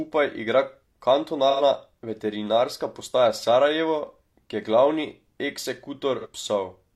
skupaj igra kantonalna veterinarska postaja Sarajevo, ki je glavni eksekutor psov.